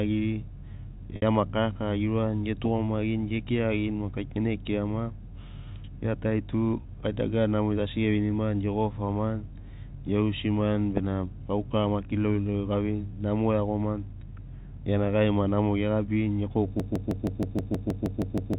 iagiri. Gia maki karakara geurani, getugamagirini gekiragirini maki gaitu gene kirama nega tari tu gai dagara namori tu asi gevinimani gego famani ge iusimani bena gaukara maki ilauilauri ga veini namo eiagomani giana gai gema namo ge gabirini ge koukou